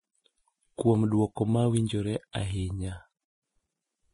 Kuom duoko ma winjore ahinya.